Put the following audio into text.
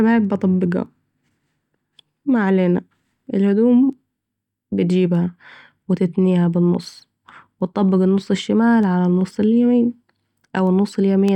بحب اطبقها ما علينا الهدوم بتجيبها و تتنيها بالنص و تطبق النص الشمال على النص اليمين او النص اليمين